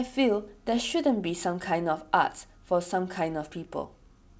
feel there shouldn't be some kinds of arts for some kinds of people